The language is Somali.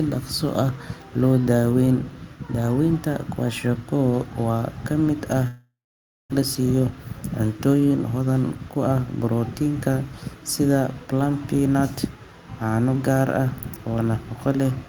daqso ah loo daweyn, dawseynta kwashiorkor waa kamid ah lasiyo cuntoyin hodhan kuah protinka sidha blabinat cano gar ah oo nafaqo leh